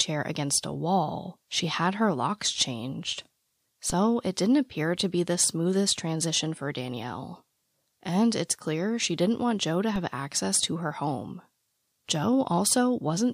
chair against a wall, she had her locks changed. So it didn't appear to be the smoothest transition for Danielle. And it's clear she didn't want Joe to have access to her home. Joe also wasn't